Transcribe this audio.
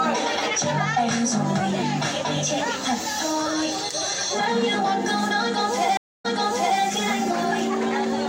say rồi Nghĩ bị chết thật thôi Bao như một câu nói có thể khiến anh vui